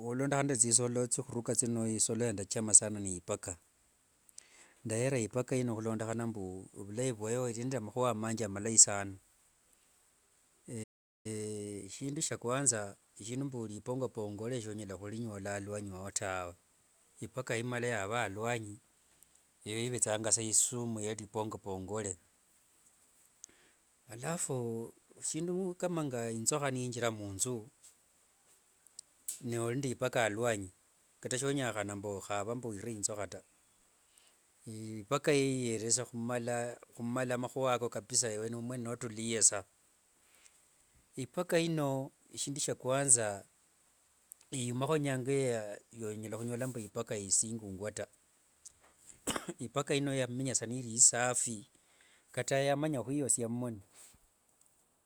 Ohulondohana nde tsisolo tsya huruka tsino, isolo yandachama saana ni ipaka. Ndaheera ipaka ino hulondokhana mbu ovulayi vwaiyo iri nde amahua manji amalayi saana. eshindu shya kwanza eshindu mbu ripongapongole shonyala hurinyola alwanyi wawo tawe, ipaka imala yaava alwanyi eyo ivetsanga sa isumu ye ripongapongole. Alafu shindu kama nge inzuha neyiingira munzu nori nde ipaka alwanyi, kata sonyahana mbu ohave wiire inzuha ta, ipaka eyo iyerere humala mahua ako yewe mwene notuliye sa. Ipaka ino eshindu shia kwanza iyuumao inyanga yoonyala ohunyola mbu ipaka isingungwa ta, ipaka ino yameenya sa niiri isafi, ata yamanya ohwiyoosia omumoni,